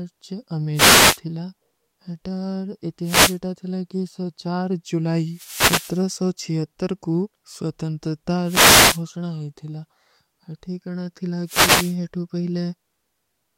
ଅମେରିକା ଥିଲା, ହେଟାର ଏତିହାସ ଥିଲା କି ସୁଚାର ଜୁଲାଈ ସୁତ୍ରସୋଚୀହତ୍ତର କୁ ସ୍ଵତଂତତ୍ତାରର ଗୋଶନା ହୈ ଥିଲା। ହେଟୀ କରନା ଥିଲା କି ହେଟୂ ପହିଲେ